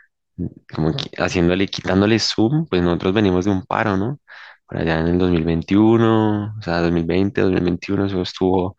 como que haciéndole, quitándole zoom, pues nosotros venimos de un paro, ¿no? Por allá en el 2021, o sea, 2020, 2021, eso estuvo,